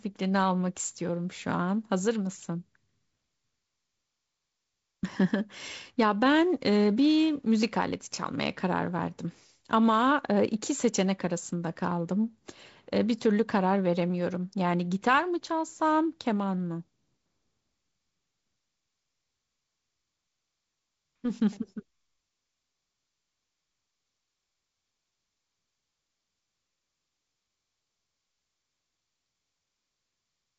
fikrini almak istiyorum şu an. Hazır mısın? Ya ben e, bir müzik aleti çalmaya karar verdim. Ama e, iki seçenek arasında kaldım. E, bir türlü karar veremiyorum. Yani gitar mı çalsam, keman mı?